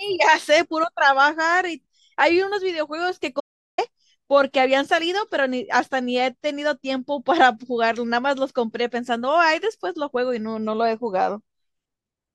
Y ya sé, puro trabajar y hay unos videojuegos que porque habían salido, pero ni, hasta ni he tenido tiempo para jugarlo, nada más los compré pensando, oh, ahí después lo juego y no, no lo he jugado.